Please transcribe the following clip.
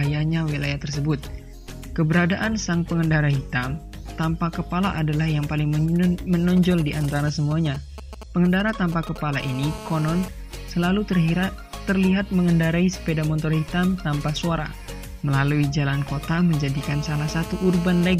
bahayanya wilayah tersebut. Keberadaan sang pengendara hitam tanpa kepala adalah yang paling menonjol di antara semuanya. Pengendara tanpa kepala ini konon selalu terhira, terlihat mengendarai sepeda motor hitam tanpa suara melalui jalan kota menjadikan salah satu urban